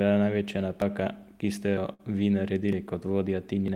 bila največja napaka, ki ste jo vi naredili kot vodja Tinine